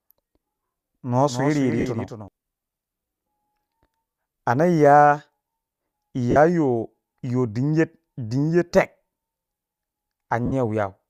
Nuwa suri yirri yi tono anda yii ya yi ya iyoh yoh din ye dinye teh a nyiyou wiyau